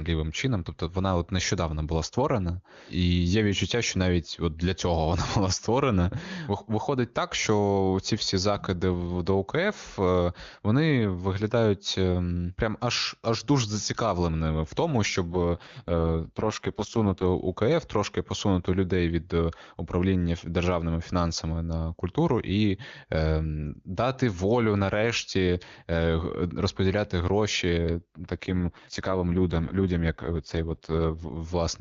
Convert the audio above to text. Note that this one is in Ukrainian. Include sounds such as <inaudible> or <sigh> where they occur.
лівим чином. Тобто вона от нещодавно вона була створена, і є відчуття, що навіть от для цього вона <laughs> була створена. Виходить так, що ці всі закиди до УКФ е, вони виглядають е, прям аж аж дуже зацікавленими в тому, щоб е, трошки посунути УКФ, трошки посунути людей від управління державними фінансами на культуру і дати волю нарешті розподіляти гроші таким цікавим людям, людям як цей от власне